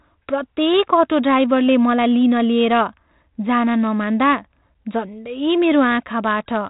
प्रत्येक अटो ड्राइभरले मलाई लिन लिएर जान नमान्दा झन्डै मेरो आँखाबाट